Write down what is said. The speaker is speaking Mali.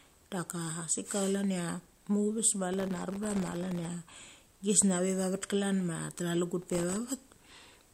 Daka sik ka chalan cha muchaves ma chlan arura ma chlan ia chesengia ve va vet klan ma tha tetha lugut pe va vet,